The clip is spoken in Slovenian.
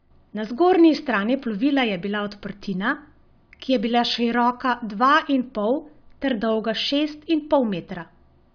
Na zgornji strani plovila je bila odprtina, ki je bila široka dva in pol ter dolga šest in pol metra.